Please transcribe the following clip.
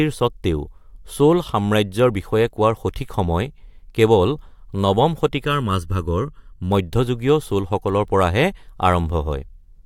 স্বত্বেও, "চোল সাম্ৰাজ্য"ৰ বিষয়ে কোৱাৰ সঠিক সময় কেৱল ৯ম শতিকাৰ মাজভাগৰ মধ্যযুগীয় চোলসকলৰ পৰাহে আৰম্ভ হয়।